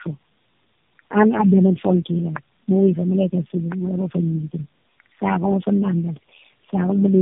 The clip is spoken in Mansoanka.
hanna démane fo ki lan mo wifo mola yike a siguime mola boufo gnitima. Sagama foune dane bélé, sagama mo déye